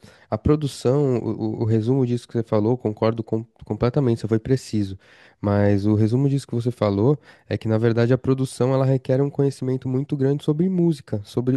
a produção, o, o- o resumo disso que você falou, concordo com- completamente, você foi preciso. Mas o resumo disso que você falou é que, na verdade, a produção ela requer um conhecimento muito grande sobre música, sobre